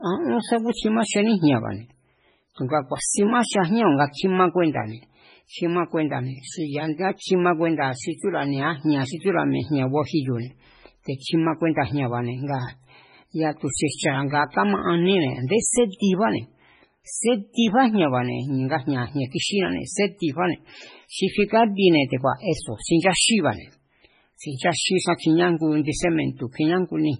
a ón sa kútjin kúsin májchaní jña̱ba̱ne̱, tu̱nga ku̱a̱sin majcha jñáa̱ nga kjima kuenda̱ne̱, kjima kuenda̱ne̱, xi ya̱a ñá kjima kuenda̱ xi tsúra̱ ni̱a jña̱ xi tsúra̱ mi̱e̱ jña̱ guajiyo̱ne̱, te̱ kjima kuenda̱ jña̱ba̱ne̱ ngaa̱ ya̱ tu̱se̱ jcha̱ra̱ nga kamaaníne̱ a̱ndé sétibáne̱, sétibán jña̱ba̱ne̱ nga jña̱, jña̱ kixínané, setibáne̱, xi fie katine̱ te̱ku̱a̱ eso̱ xincháxíba̱ne̱, sincháxí sá kjiña̱ ngu indi sémento̱, kjiñá ngu